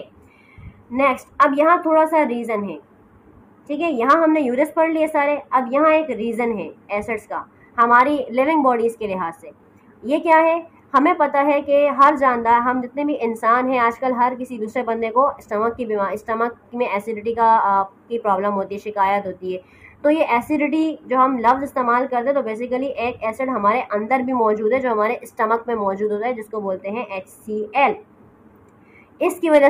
next अब यहाँ थोड़ा सा रीज़न है ठीक है यहाँ हमने यूरस पढ़ लिए सारे अब यहाँ एक रीज़न है एसेट्स का हमारी लिविंग बॉडीज़ के लिहाज से ये क्या है हमें पता है कि हर जानदार हम जितने भी इंसान हैं आजकल हर किसी दूसरे बंदे को स्टमक की बीमारी स्टमक में एसिडिटी का आ, की प्रॉब्लम होती है शिकायत होती है तो ये एसिडिटी जो हम लफ्ज़ इस्तेमाल करते हैं तो बेसिकली एक एसिड हमारे अंदर भी मौजूद है जो हमारे स्टमक में मौजूद होता है जिसको बोलते हैं एच सी एल इसकी वजह